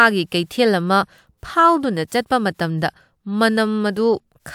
ꯉꯥꯒꯤ ꯀꯩꯊꯦꯜ ꯑꯃ ꯐꯥꯎꯗꯨꯅ ꯆꯠꯄ ꯃꯇꯝꯗ ꯃꯅꯝ ꯑꯗꯨ